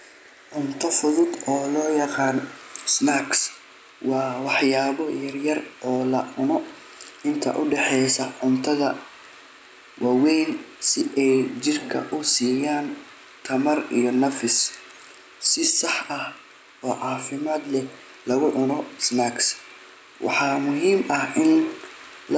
Cunto fudud oo loo yaqaan snacks waa waxyaabo yar yar oo la cuno inta u dhexeysa cuntada waaweyn si ay jidhka u siiyaan tamar iyo nafis. Si sax ah oo caafimaad leh loogu cuno snacks, waxaa muhiim ah in la